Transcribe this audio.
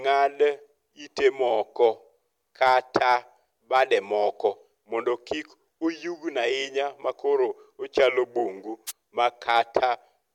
ng'ad ite moko kata bade moko mondo kik oyugno ahinya ma koro ochalo bungu ma kata